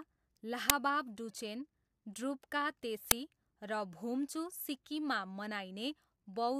ल्हाबाब डुचेन, ड्रुप्का तेसी र भुम्चू सिक्किममा मनाइने